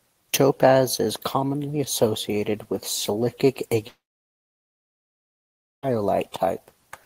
Topaz is commonly associated with silicic igneous rhyolite type.